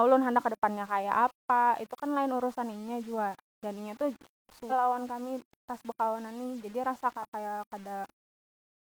ulun handak kedepannya kaya apa itu kan lain urusan inya jua dan inya tu suah lawan kami pas bekawanan ni jadi rasa kaya kada